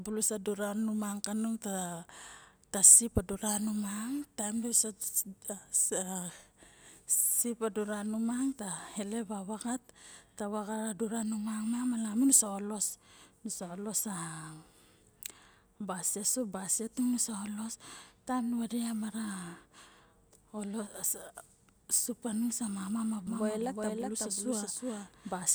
bulus a dura nu miang kavung isa sip taem ta vaxaat a dura nu vade sup panung sa maros ta bulus osu xa